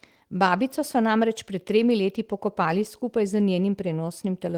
Babico so namreč pred tremi leti pokopali skupaj z njenim prenosnim